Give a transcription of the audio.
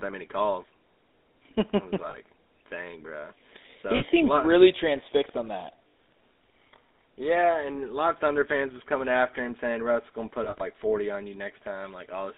that many calls. I was like, dang, bro. So, he seems lot, really transfixed on that. Yeah, and lots of Thunder fans was coming after him saying Russ gonna put up like forty on you next time, like all this